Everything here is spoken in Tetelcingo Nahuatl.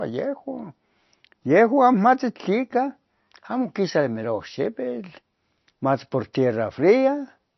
yehuan, yehuan amati tlica amo quisa mero xivitl, max por tierra fria,